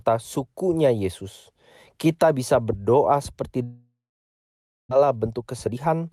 sukunya Yesus, kita bisa berdoa seperti segala bentuk kesedihan,